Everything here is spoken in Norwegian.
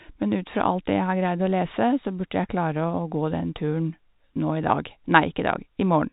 Men ut fra alt det jeg har greid å lese, så burde jeg klare å gå den turen nå i dag nei ikke i dag, imorgen.